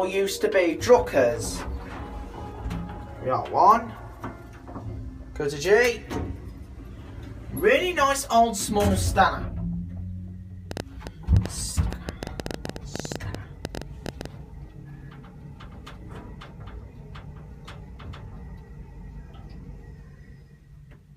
used to be Drucker's. We got one. Go to G. Really nice old small Stannah.